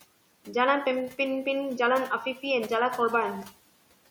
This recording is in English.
Jalan Pemimpin Jalan Afifi and Jalan Korban